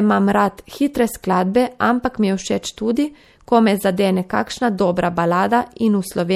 imam rad hitre skladbe, ampak mi je všeč tudi, ko me zadene kakšna dobra balada in v